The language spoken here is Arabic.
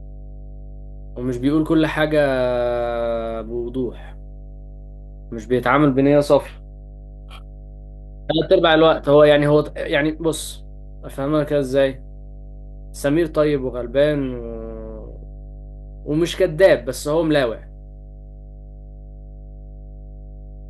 ومش بيقول كل حاجة بوضوح مش بيتعامل بنية صافية تلات أرباع الوقت هو يعني هو يعني بص أفهمها كده إزاي سمير طيب وغلبان و... ومش كذاب بس هو ملاوع